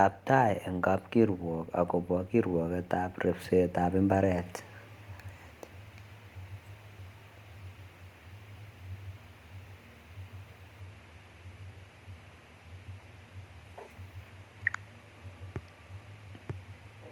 Tesetabtai eng kapkirwork akobo kirwoketab repsetab imbaret?